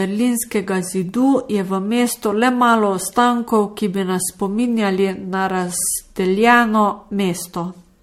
Berlinskega zidu je v mestu le malo ostankov, ki bi nas spominjali na razdeljeno mesto.